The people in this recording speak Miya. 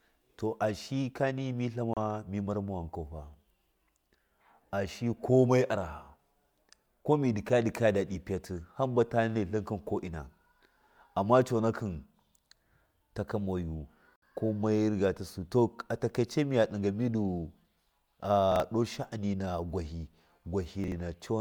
to ashiyikani mi tlama mi marma wankawafa ashiyi komai araha kuma mi ndikaga ndɨkaga figatii hambata nai tlinkun kaina. Amma coonakɨn taka mobu komai rigatasu to atakaice miga ɗiga mindu a do shaani na gwahi gwahi na